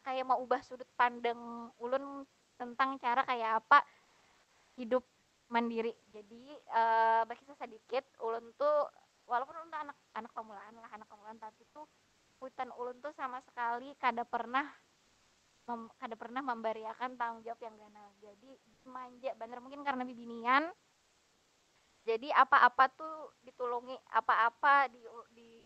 kaya maubah sudut pandang ulun tentang cara kaya apa hidup mandiri. Jadi bakisah sadikit, walaupun ulun tu anak- anak pamulaan lah, anak pamulaan. Tapi tu kuitan ulun tuh sama sekali kada pernah kada pernah membariakan tanggung jawab yang ganal. Jadi dimanja banar, mungkin karana bebinian jadi apa- apa tu ditulungi. Apa- apa di